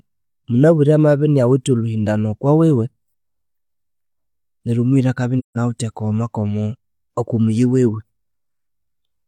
munabire amabya inawuthe olhuhindanu okowiwe, neryo omuyira akabya inanawuthe akawoma komo akomuyi wiwe.